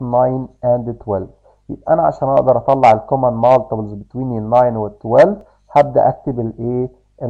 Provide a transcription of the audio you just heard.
9 and 12 يبقى انا عشان اقدر اطلع ال common multiples between 9 وال 12 هبدا اكتب الايه